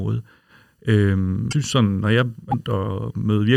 Øh, synes sådan, når jeg er rundt og møder